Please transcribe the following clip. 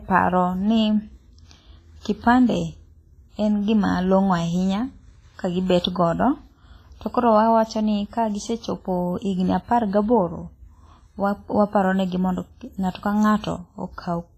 paro ni kipande en gima long'o ahinya ka gibet godo to koro awacho ni kagisechopo higni apar gaboro, waparo negi mondo ng'ato kang'ato okaw